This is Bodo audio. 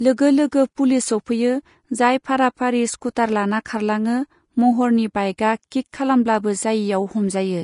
लोगो लोगो पुलिस सौफैयो जाय फारा फारि स्कुटार लाना खारलाङो महरनि बाइगा किक खालामब्लाबो जायैआव हमजायो.